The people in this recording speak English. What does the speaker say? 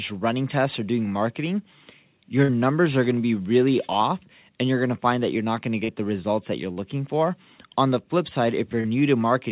running tests or doing marketing, your numbers are going to be really off and you're going to find that you're not going to get the results that you're looking for. On the flip side, if you're new to marketing,